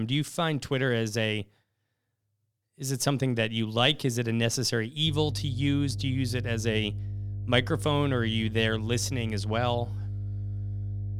Do you find Twitter as a is it something that you like? Is it a necessary evil to use? Do you use it as a microphone, or are you there listening as well?